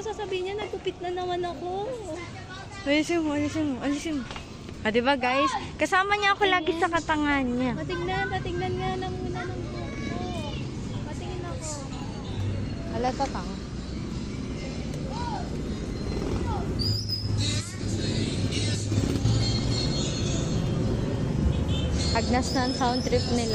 Sasabihin niya, nagpupit na naman ako. Alisin mo, alisin mo, alisin mo. Ah, diba guys? Kasama niya ako lagi sa katangan niya. Patingnan, patingnan nga na muna ng buko. Patingin ako. Halata ka. Agnas na ang sound trip nila.